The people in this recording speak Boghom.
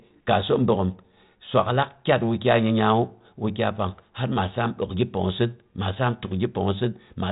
kaassom bogghom suwak lak kyaat wukyay nyi- yawu, wukyai pang har ma sam ɓok gi panghossin ma sam tuk gi panghossin ma